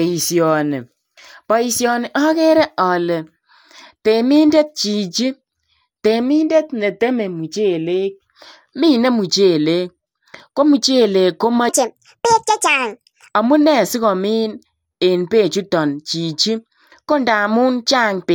boisioni, boisioni akere ale temindet chichi, temindet ne teme muchelek, mine muchelek ko muchelek komoche beek che chang, amune sikomin en beechuton chichi, ko ndamun chang